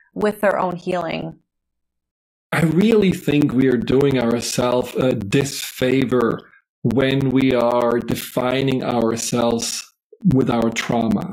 with their own healing? I really think we are doing ourselves a disfavor when we are defining ourselves with our trauma.